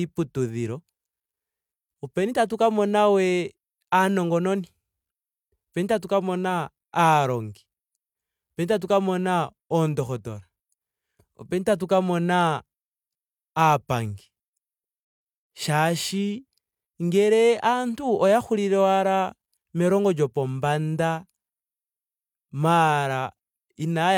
kiiputudhilo. openi tatu ka mona we aanongononi. opena tatu ka mona aalongi. openi tatu ka mona oondohotola. openi tatu ka mona aapangi. shaashi ngele aantu oya hulile owala melongo lyopombanda maara inayaya